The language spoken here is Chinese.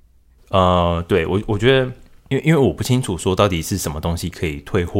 呃，对我我觉得。因为因为我不清楚说到底是什么东西可以退货，